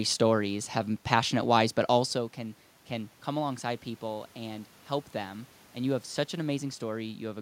stories, have passionate whys, but also can can come alongside people and help them. And you have such an amazing story. You have a